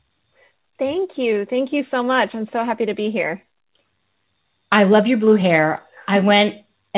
Thank you. Thank you so much. I'm so happy to be here. I love your blue hair. I went